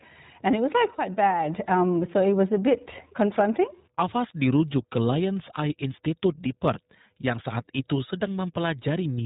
and it was like quite bad. Um, so it was a bit confronting. Afas dirujuk ke Lions Eye Institute di Perth yang saat itu sedang mempelajari